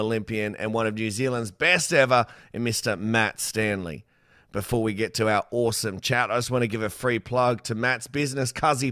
Olympian and one of New Zealand's best ever, Mr. Matt Stanley. Before we get to our awesome chat, I just want to give a free plug to Matt's business, Cuzzy